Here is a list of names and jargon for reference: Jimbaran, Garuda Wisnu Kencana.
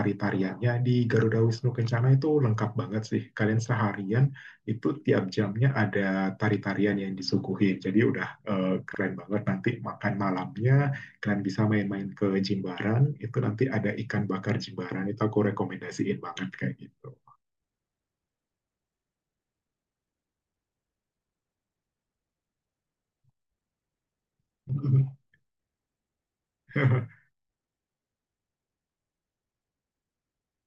tari-tariannya di Garuda Wisnu Kencana itu lengkap banget sih. Kalian seharian itu tiap jamnya ada tari-tarian yang disuguhin. Jadi udah eh, keren banget nanti makan malamnya kalian bisa main-main ke Jimbaran, itu nanti ada ikan bakar Jimbaran itu aku rekomendasiin banget kayak gitu.